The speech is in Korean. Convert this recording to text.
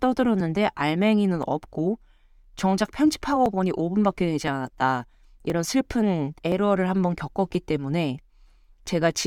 떠들었는데 알맹이는 없고 정작 편집하고 보니 5분밖에 되지 않았다. 이런 슬픈 에러를 한번 겪었기 때문에 제가